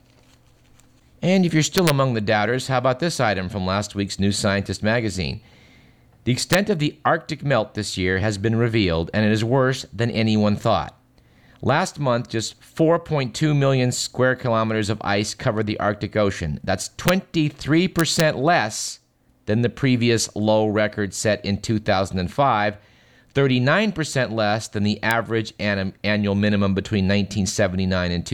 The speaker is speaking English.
And if you're still among the doubters, how about this item from last week's New Scientist magazine? The extent of the Arctic melt this year has been revealed, and it is worse than anyone thought. Last month, just 4.2 million square kilometers of ice covered the Arctic Ocean. That's 23% less than the previous low record set in 2005, 39% less than the average annual minimum between 1979 and